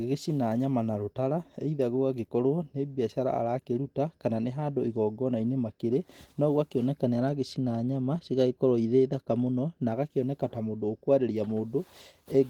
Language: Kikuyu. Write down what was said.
agĩgĩcina nyama na rũtara, either gũgagĩkorũo, nĩ mbiacara arakĩruta, kana nĩ handũ igongona-inĩ makĩrĩ, no gũgakĩoneka nĩ aragĩcina nyama, cigagĩkorũo irĩ thaka mũno, na agakĩoneka ta mũndũ ũkũarĩria mũndũ,